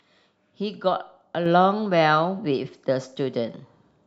he got along well with the student